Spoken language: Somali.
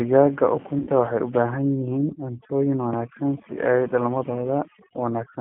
Digaaga ukunta waxay ubahanyihiin cuntoyiin wanagsan si ay dalmadhodha uwanagsanato.